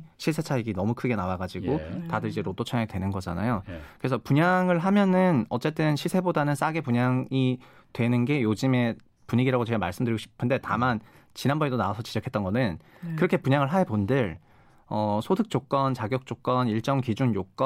시세 차익이 너무 크게 나와가지고 예. 다들 이제 로또 청약 되는 거잖아요. 예. 그래서 분양을 하면은 어쨌든 시세보다는 싸게 분양이 되는 게 요즘의 분위기라고 제가 말씀드리고 싶은데 다만 지난번에도 나와서 지적했던 거는 네. 그렇게 분양을 해본들 어, 소득 조건, 자격 조건, 일정 기준 요건,